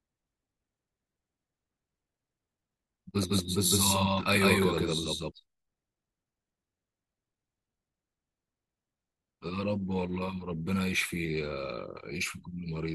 بز- بالظبط ايوه كده بالظبط يا رب والله ربنا يشفي يشفي كل مريض